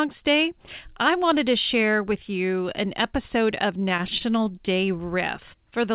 Day, I wanted to share with you an episode of National Day Riff. For the